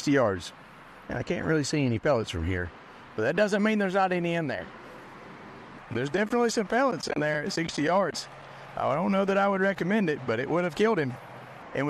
yards. And I can't really see any pellets from here, but that doesn't mean there's not any in there. There's definitely some pellets in there at 60 yards. I don't know that I would recommend it, but it would have killed him. And